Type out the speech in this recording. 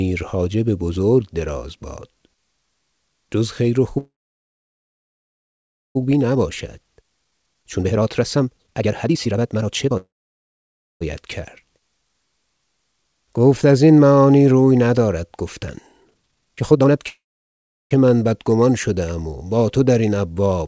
حاجب بزرگ دراز باد جز خیر و خوبی نباشد چون به هرات رسم اگر حدیثی رود مرا چه باید کرد گفت از این معانی روی ندارد گفتن که خود داند که من بدگمان شده و با تو در این ابواب